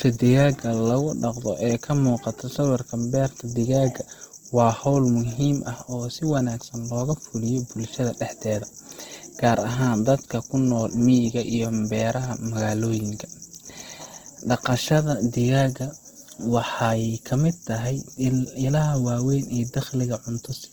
digaagga lagu dhaqdo ee ka muuqata sawirka beerta digaagga waa hawl muhiim ah oo si wanaagsan looga fuliyo bulshada dhexdeeda, gaar ahaan dadka ku nool miyiga iyo beeraha magaalooyinka. Dhaqashada digaagga waxay ka mid tahay ilaha waaweyn ee dakhli iyo cunto